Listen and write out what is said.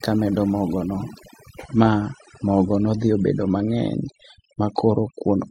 kamedo mogono ma mogo nodhi obedo mang'eny ma koro kuon